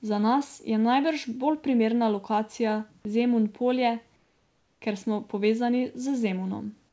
Za nas je najbrž bolj primerna lokacija Zemun Polje, ker smo povezani z Zemunom.